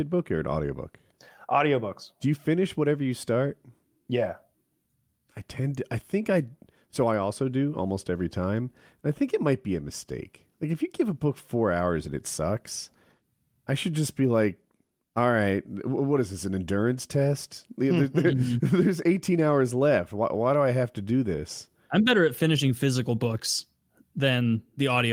book or an audiobook? Audiobooks. Do you finish whatever you start? Yeah. I tend to. I think I. So I also do almost every time. And I think it might be a mistake. Like if you give a book four hours and it sucks, I should just be like, all right, what is this? An endurance test? Mm-hmm. there's 18 hours left. Why, why, do I have to do this? I'm better at finishing physical books than the